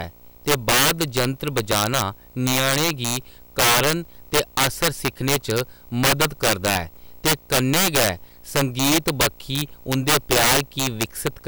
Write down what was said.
ऐ, ते वाद्य यंत्र बजाना ञ्याणें गी कारण ते असर सिक्खने च मदद करदा ऐ ते कन्नै गै संगीत बक्खी उंʼदे प्यार गी विकसत